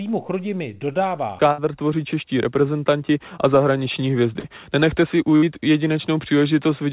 týmu Chrudimi dodává. Kádr tvoří čeští reprezentanti a zahraniční hvězdy. Nenechte si ujít jedinečnou příležitost vidět